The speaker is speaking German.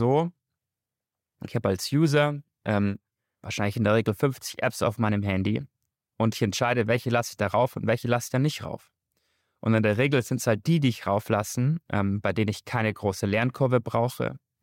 so, ich habe als User ähm, wahrscheinlich in der Regel 50 Apps auf meinem Handy und ich entscheide, welche lasse ich da rauf und welche lasse ich da nicht rauf. Und in der Regel sind es halt die, die ich rauflassen, ähm, bei denen ich keine große Lernkurve brauche,